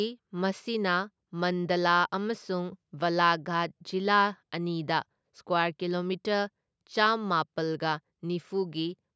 ꯃꯁꯤꯅ ꯃꯟꯗꯂꯥ ꯑꯃꯁꯨꯡ ꯕꯥꯂꯥꯘꯥꯠ ꯖꯤꯂꯥ ꯑꯅꯤꯗ ꯁꯀ꯭ꯋꯥꯔ ꯀꯤꯂꯣꯃꯤꯇꯔ ꯆꯥꯝꯃꯥꯄꯜꯒ ꯅꯤꯐꯨꯒꯤ